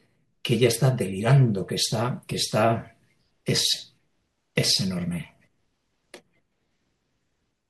que ella está delirando, que está, que está, es, es enorme.